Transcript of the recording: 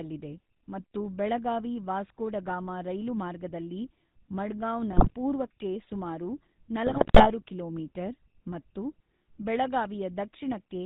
ದೂರದಲ್ಲಿದೆ ಮತ್ತು ಬೆಳಗಾವಿ ವಾಸ್ಕೋ ಡ ಗಾಮ ರೈಲು ಮಾರ್ಗದಲ್ಲಿ ಮಡ್ಗಾಂವ್‌ನ ಪೂರ್ವಕ್ಕೆ ಸುಮಾರು ನಲವತ್ತಾರು ಕಿಲೋ ಮೀಟರ್ ಮತ್ತು ಬೆಳಗಾವಿಯ ದಕ್ಷಿಣಕ್ಕೆ